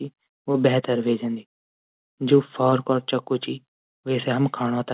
च उ बेहतर ह्वे जांदी। जू फार चकू च वे से हम खाणू तै